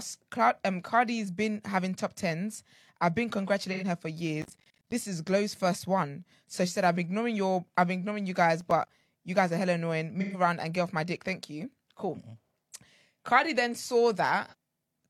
um, Cardi's been having top tens. I've been congratulating her for years. This is Glow's first one. So she said, "I'm ignoring your, I'm ignoring you guys, but you guys are hella annoying. Move around and get off my dick. Thank you. Cool." Mm-hmm. Cardi then saw that